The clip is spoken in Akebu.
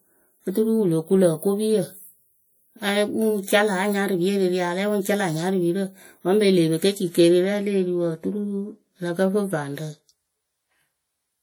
oturu wɨ lo ku lǝ okopiyǝ, e le ri a la lɛ wɨŋ ca lä nyarɨ pirǝ wǝ́ mɨŋ e lee pe ke ci keerirɛ le eri wǝǝ oturu ǝ lǝ kǝ fɨ vaŋrǝ.